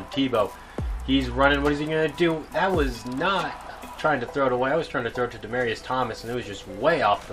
Tebow. He's running. What is he going to do? That was not trying to throw it away. I was trying to throw it to Demaryius Thomas, and it was just way off the